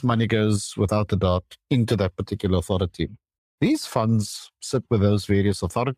money goes without a doubt into that particular authority. These funds sit with those various authorities.